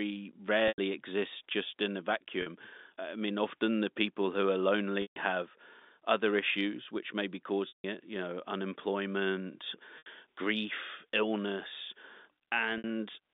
very rarely exists just in a vacuum. I mean, often the people who are lonely have other issues which may be causing it, you know, unemployment, grief, illness. And